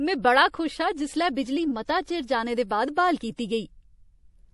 में बड़ा खुश हा जिसलै बिजली मता चिर जाने दे बाद ब्हाल कीती गेई।